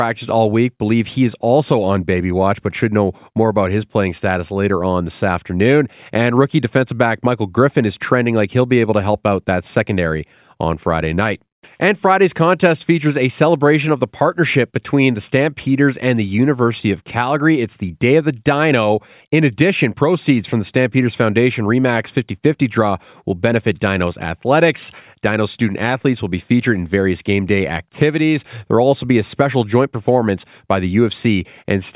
practiced all week. Believe he is also on baby watch, but should know more about his playing status later on this afternoon. And rookie defensive back Michael Griffin is trending like he'll be able to help out that secondary on Friday night. And Friday's contest features a celebration of the partnership between the Stampeders and the University of Calgary. It's the Day of the Dino. In addition, proceeds from the Stampeders Foundation Remax 50/50 draw will benefit Dinos athletics. Dino's student athletes will be featured in various game day activities. There will also be a special joint performance by the U of C and